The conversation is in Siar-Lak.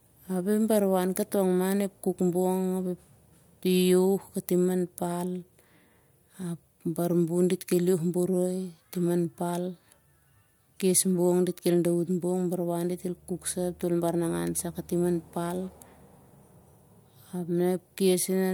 Api i bar wan katong mah on ep bon ep iaiauh katim han pal. Ap bar bun dit kel iauh boroi tim han pal kes bong daut bong. Bar wan dit el kuk ep baranangan sah katim an pal. Ap nah ep kes